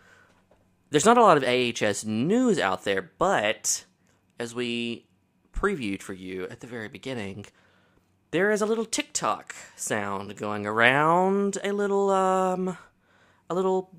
there's not a lot of AHS news out there, but as we previewed for you at the very beginning, there is a little TikTok sound going around, a little um a little